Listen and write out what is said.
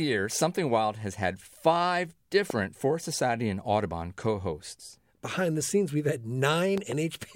years, Something Wild has had five different Forest Society and Audubon co hosts. Behind the scenes, we've had nine NHPR